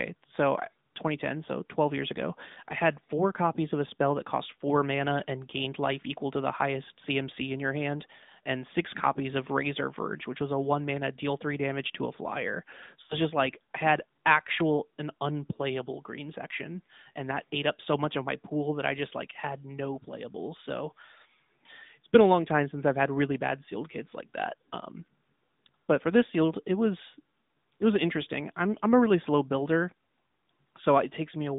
Okay, so 2010, so 12 years ago, I had four copies of a spell that cost four mana and gained life equal to the highest CMC in your hand, and six copies of Razor Verge, which was a one mana deal three damage to a flyer. So it's just like I had actual an unplayable green section, and that ate up so much of my pool that I just like had no playables. So it's been a long time since I've had really bad sealed kids like that. Um, but for this sealed, it was it was interesting. I'm I'm a really slow builder, so it takes me a